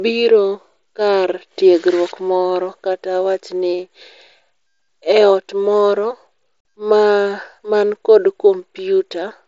obiro kar tiegruok moro kata awach ni e ot moro man kod kompyuta